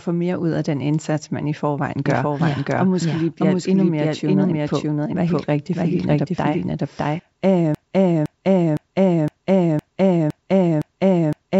får mere ud af den indsats, man i forvejen gør. Ja. Og måske lige bliver endnu mere tunet ind på, hvad helt rigtigt for lige netop dig. Øhm,